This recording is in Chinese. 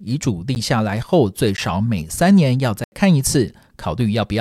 遗嘱立下来后最少每三年要再看一次，考虑要不